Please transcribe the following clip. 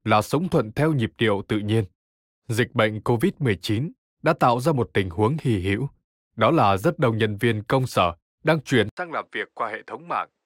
là sống thuận theo nhịp điệu tự nhiên. Dịch bệnh COVID-19 đã tạo ra một tình huống hì hữu, đó là rất đông nhân viên công sở đang chuyển sang làm việc qua hệ thống mạng.